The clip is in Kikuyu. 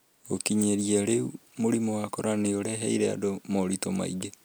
Gũkinyĩria rĩu, mũrimũ wa corona nĩ ũreheire andũ moritũ maingĩ.